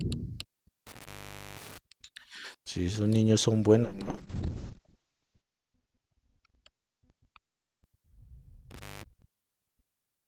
sí, esos niños son buenos, ¿no?